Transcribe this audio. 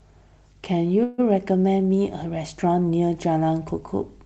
can you recommend me a restaurant near Jalan Chorak